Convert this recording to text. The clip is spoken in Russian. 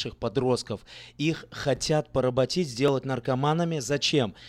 подростков. Их их хотят поработить, сделать наркоманами. Зачем?